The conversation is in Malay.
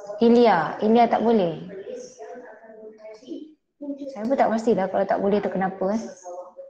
Ilya, Ilya tak boleh saya pun tak pastilah kalau tak boleh tu kenapa eh